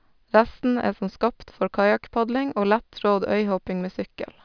Resten er som skapt for kajakkpadling og lett-trådd øyhopping med sykkel.